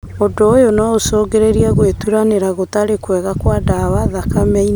ũndũ ũyũ no ũcũngĩrĩrie gwĩturanĩra gũtarĩ kwega kwa ndawa thakame-inĩ